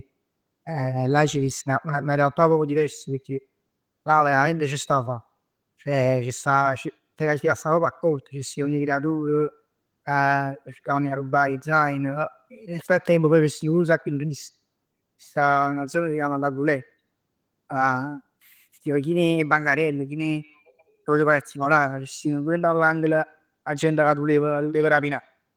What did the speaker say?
Là agg vist, ma è 'na realtà proprio divers, pecchè là verament c' sta 'a famm. Ceh c' sta, ceh t' 'a stà proprj accort. Ce stevn 'e creatur ca cercavan 'e arrobbà 'e zain. Nel frattempo poj. C' sta 'na zona ca s' chiamm la Roulette, stev chin 'e bancarell, chin 'e cose particolari. C' stev pur l'angolo cu 'a gente ca t' putev rapinà.